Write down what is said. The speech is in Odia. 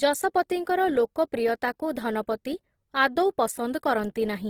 ଯଶପତିଙ୍କର ଲୋକପ୍ରିୟତାକୁ ଧନପତି, ଆଦୌ ପସନ୍ଦ୍ କରନ୍ତି ନାହିଁ ।